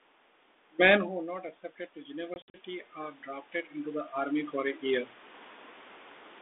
Men who weren't accepted to university are drafted into the army for a year.